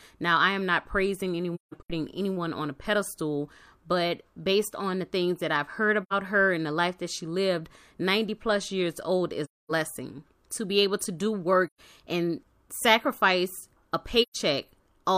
Now, I am not praising anyone or putting anyone on a pedestal, but based on the things that I've heard about her and the life that she lived, 90 plus years old is blessing. To be able to do work and sacrifice a paycheck all